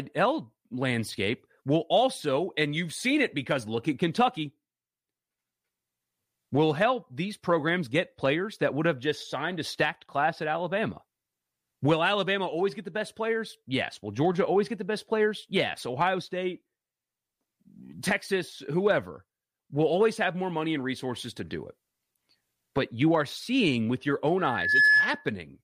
NIL landscape, will also, and you've seen it because look at Kentucky, will help these programs get players that would have just signed a stacked class at Alabama. Will Alabama always get the best players? Yes. Will Georgia always get the best players? Yes. Ohio State, Texas, whoever will always have more money and resources to do it. But you are seeing with your own eyes, it's happening